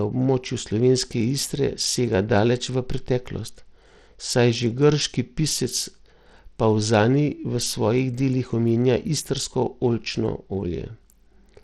na območju slovenske Istre sega daleč v preteklost, saj že grški pisec Pavzanij v svojih delih omenja istrsko oljčno olje.